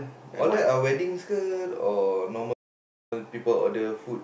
order a wedding skirt or normal normal people order food